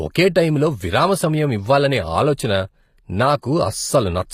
ఒకే టైంలో విరామ సమయం ఇవ్వాలనే ఆలోచన నాకు అస్సలు